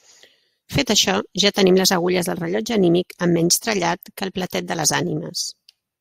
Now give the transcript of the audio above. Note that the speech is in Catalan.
Fet això, ja tenim les agulles del rellotge anímic amb menys trellat que el platet de les ànimes.